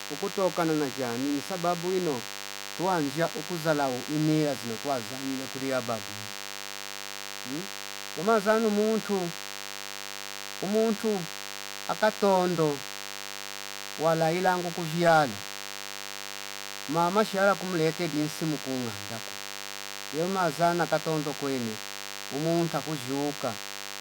Ukutokana na zshani ni sababu ino tuwanzshia uku zalau imiya zino tuwazangile kuliya babu itu mhh umazanu muntu umuntu akatondo wala ilangu kuvyalo mama shara kumlete dinsi muku ngandaku yelu mazana katondo kwene umunta kuzyuka